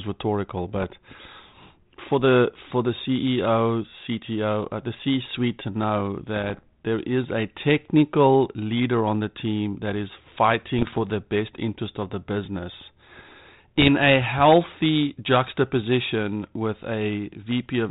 rhetorical, but for the for the CEO, CTO, uh, the C-suite to know that there is a technical leader on the team that is fighting for the best interest of the business in a healthy juxtaposition with a VP of